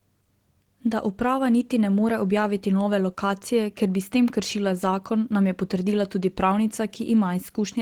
Da uprava niti ne more objaviti nove lokacije, ker bi s tem kršila zakon, nam je potrdila tudi pravnica, ki ima izkušnje